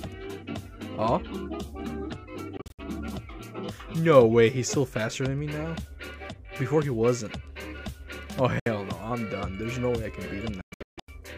Huh? No way, he's still faster than me now? Before he wasn't. Oh, hell no. I'm done. There's no way I can beat him now,